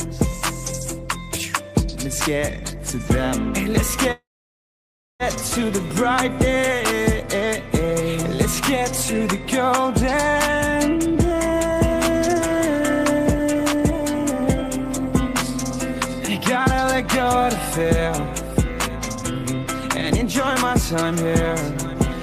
Let's get to them Let's get to the bright day Let's get to the golden to And enjoy my time here